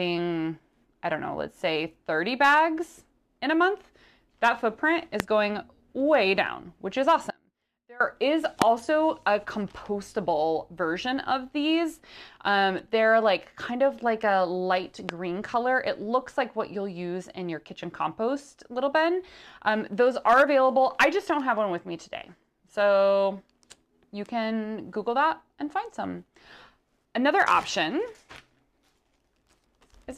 using, I don't know, let's say 30 bags in a month, that footprint is going way down, which is awesome. There is also a compostable version of these. Um, they're like kind of like a light green color. It looks like what you'll use in your kitchen compost, Little Ben. Um, those are available. I just don't have one with me today. So you can Google that and find some. Another option is